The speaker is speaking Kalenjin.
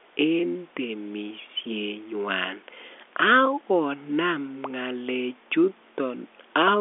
en temishenywan ak konam ngalechuton ak